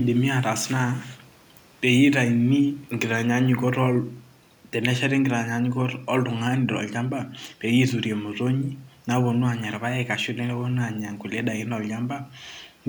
enidimi ataas naa peyie eitaini inkitanyaanyukot tenesheti inkitanyanyukot oltung'ani tolchamba peyie iture imotonyik naaponu aanya irpayek ashu idim neponu aanya nkulie daikin tolchamba